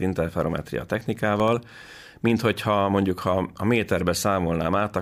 interferometria technikával, mint hogyha mondjuk ha a méterbe számolnám át,